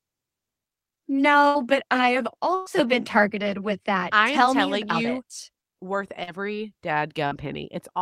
No, but I have also been targeted with that. I am Tell telling you, it worth every dadgum penny. It's